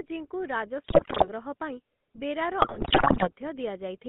ରାଜସ୍ୱ ସଂଗ୍ରହ ପାଇଁ ବେରାର ଅଞ୍ଚଳ ମଧ୍ୟ ଦିଆଯାଇଥିଲା